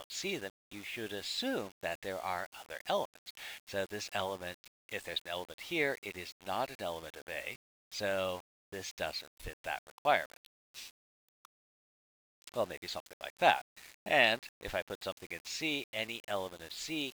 see them, you should assume that there are other elements. So this element, if there's an element here, it is not an element of A, so this doesn't fit that requirement. Well, maybe something like that. And if I put something in C, any element of C